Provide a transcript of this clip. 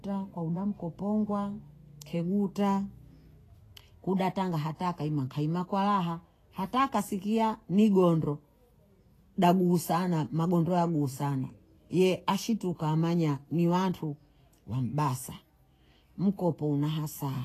kauda nko Pongwa keguta udatanga hata nkaima nkaima kwa raha, hata hakasikia ni gondo daguusana, magondo ya guu sana, ye ashituka amanya ni bhantu mbha Mbasa, mkopo una hasara,